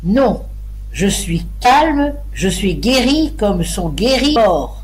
Non ! je suis calme, je suis guérie comme sont guéris morts.